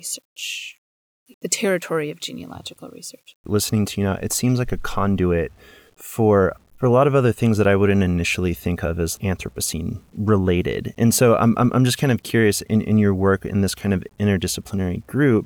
research. Like the territory of genealogical research. Listening to you now, it seems like a conduit for for a lot of other things that I wouldn't initially think of as Anthropocene related. And so I'm, I'm, just kind of curious in, in your work in this kind of interdisciplinary group,